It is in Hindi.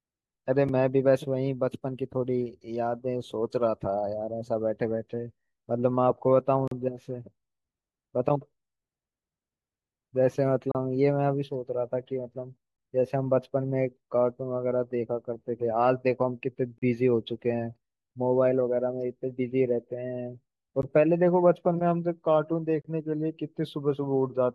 अरे मैं भी बस वही बचपन की थोड़ी यादें सोच रहा था यार ऐसा बैठे बैठे मतलब मैं आपको बताऊं जैसे बताऊं जैसे मतलब ये मैं अभी सोच रहा था कि मतलब जैसे हम बचपन में कार्टून वगैरह देखा करते थे आज देखो हम कितने बिजी हो चुके हैं मोबाइल वगैरह में इतने बिजी रहते हैं और पहले देखो बचपन में हम तो कार्टून देखने के लिए कितने सुबह सुबह उठ जाते